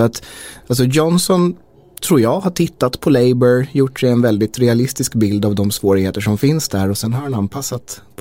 att alltså Johnson tror jag har tittat på Labour, gjort sig en väldigt realistisk bild av de svårigheter som finns där och sen har han anpassat